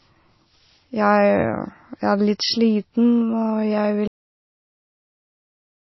jeg Jeg er litt sliten, og jeg vil